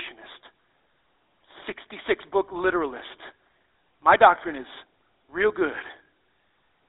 creationist, 66 book literalist. My doctrine is real good.